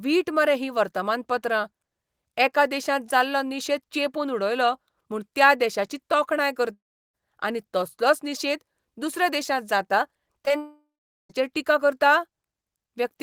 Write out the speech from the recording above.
वीट मरे हीं वर्तमानपत्रां. एका देशांत जाल्लो निशेध चेंपून उडयलो म्हूण त्या देशाची तोखणाय करता, आनी तसलोच निशेध दुसऱ्या देशांत जाता तेन्ना देशाचेर टिका करता? व्यक्ती